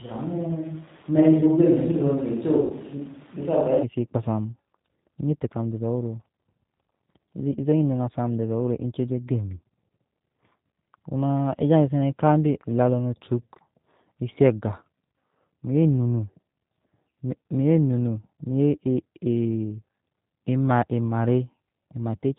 ezhaŋ mu amɛk si ke go emi je lon je de kyou ske bisa ga inde si kpa sam enyi nuna sam de vɛ wero eki ze go emi kuma egya je sene kan bi elaloo no ocuk ese aga mu ye enunu muye enumu muye e e emare emate